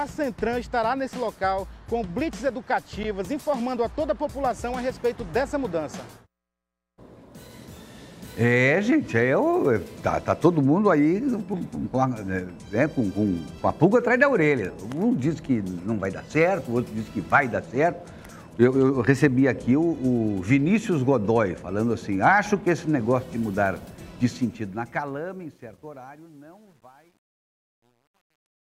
Centran estará nesse local com blitz educativas, informando a toda a população a respeito dessa mudança. É, gente, é, é tá, tá todo mundo aí com, a, né, né, com, com, com a pulga atrás da orelha. Um diz que não vai dar certo, o outro diz que vai dar certo. Eu, eu recebi aqui o, o, Vinícius Godoy falando assim: acho que esse negócio de mudar de sentido na Calama em certo horário não vai ou não haverá de